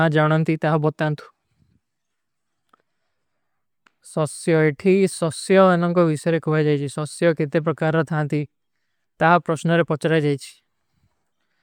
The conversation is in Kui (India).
ଜାନନତୀ ତଃ ବତ୍ତୈନତ ହୁଂ। ସୌସ୍ଯା ଇତୀ ସୌସ୍ଯା ଅନଂଗ କୋ ଵିଶରେ କ୍ରାଇଜା ଜାଯେଜୀ, ସୌସ୍ଯା କେଟେ ପକାର ଥାଂଠୀ, ତାଃ ପ୍ରଶନରେ ପଚ୍ରାଜାଯଚ୍ଛୀ।